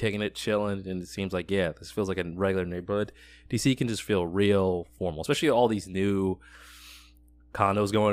kicking it, chilling, and it seems like yeah, this feels like a regular neighborhood. DC can just feel real formal, especially all these new condos going